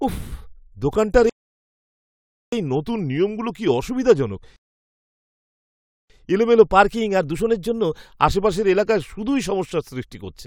উফ্! দোকানটার এই নতুন নিয়মগুলো কি অসুবিধাজনক। এলোমেলো পার্কিং আর দূষণের জন্য আশপাশের এলাকায় শুধুই সমস্যার সৃষ্টি করছে!